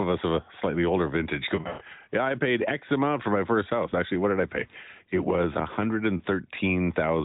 of us of a slightly older vintage go by. Yeah, I paid X amount for my first house. Actually, what did I pay? It was $113,500,